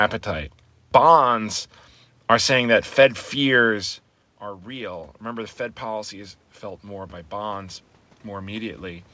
appetite. Bonds are saying that Fed fears are real. Remember, the Fed policy is felt more by bonds more immediately.